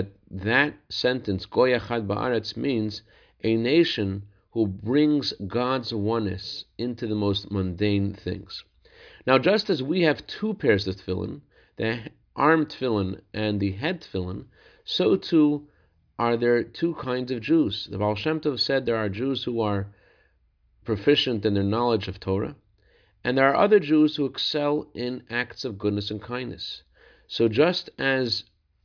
that sentence, goy echad ba'aretz, means a nation who brings God's oneness into the most mundane things. Now, just as we have two pairs of tefillin, the arm tefillin and the head tefillin, so too are there two kinds of Jews. The Baal Shem Tov said there are Jews who are proficient in their knowledge of Torah, and there are other Jews who excel in acts of goodness and kindness. So just as